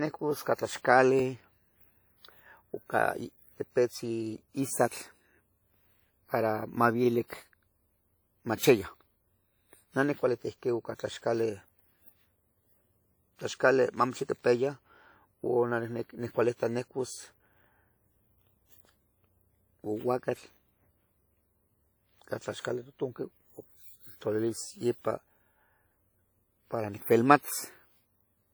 nicuas ca tlaxcali ica tepetzin itlatl, para mavielic machia. Nah nicuelita ihquin tlaxcali amo tlen maquipeya nicuelita nicuas guaguacatl ica tlaxcali totoqui lalivvis ipa para icfilmatis